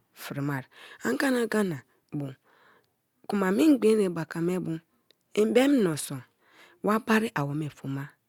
fri mia angana aigana bu kuna memgba enebaka me be im bem menso wa bara awome fom ma